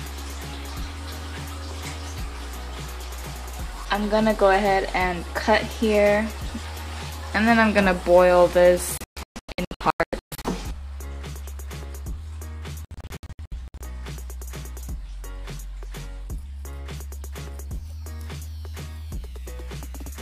I'm gonna go ahead and cut here and then I'm gonna boil this in parts